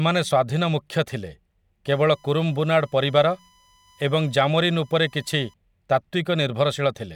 ସେମାନେ ସ୍ୱାଧୀନ ମୁଖ୍ୟ ଥିଲେ, କେବଳ କୁରୁମ୍ବୁନାଡ ପରିବାର ଏବଂ ଜାମୋରିନ ଉପରେ କିଛି ତାତ୍ତ୍ୱିକ ନିର୍ଭରଶୀଳ ଥିଲେ